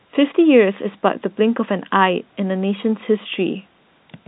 fifty years is but the blink of an eye in a nation's history